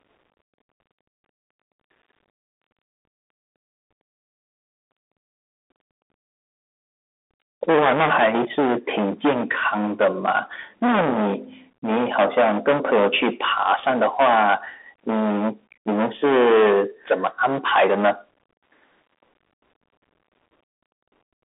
哇，那还是挺健康的嘛。那你你好像跟朋友去爬山的话，嗯，你们是怎么安排的呢？